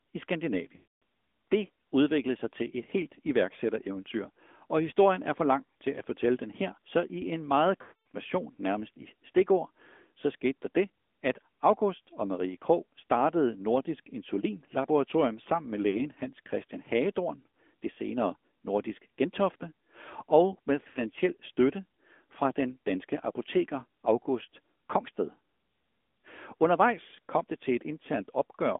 i Skandinavien. Det udviklede sig til et helt iværksættereventyr, og historien er for lang til at fortælle den her, så i en meget version, nærmest i stikord, så skete der det, at August og Marie Krog startede Nordisk Insulin Laboratorium sammen med lægen Hans Christian Hagedorn, det senere Nordisk Gentofte, og med finansiel støtte fra den danske apoteker August Kongsted. Undervejs kom det til et internt opgør,